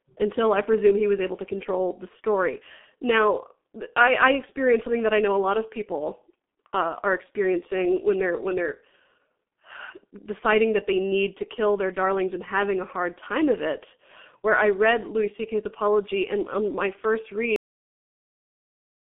until i presume he was able to control the story now i, I experienced something that i know a lot of people uh, are experiencing when they're when they're deciding that they need to kill their darlings and having a hard time of it where I read Louis C.K.'s apology, and on my first read,